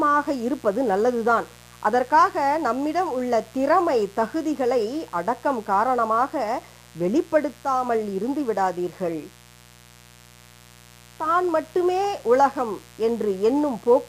இருப்பது நல்லதுதான் அதற்காக நம்மிடம் உள்ள திறமை தகுதிகளை அடக்கம் காரணமாக வெளிப்படுத்தாமல் இருந்து விடாதீர்கள் தான் மட்டுமே உலகம் என்று எண்ணும் போக்கை